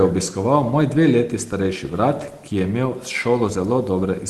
obiskoval moj dve leti starejši brat, ki je imel s šolo zelo dobre